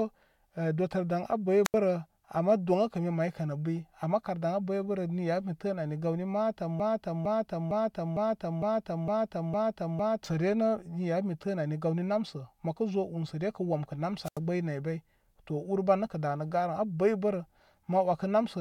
e dotəl daŋ a bəybərə ama doŋakə mi maykə nə bəy ama kay daŋ a bəybərə ni a kənə ani gawni matamu umsəre nə ni yabə mi tənə ani gawni namsə məkə zo umsəre kə womkə namsə gbəy naybəy to ur ban nəkə danə ganə a bəybərə ma wəkə namsə